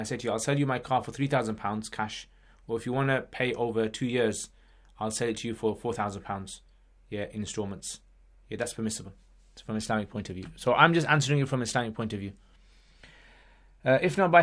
I say to you I'll sell you my car for three thousand pounds cash, or if you want to pay over two years, I'll sell it to you for four thousand pounds, yeah, in installments. Yeah, that's permissible. It's from Islamic point of view. So I'm just answering you from Islamic point of view. Uh, if not by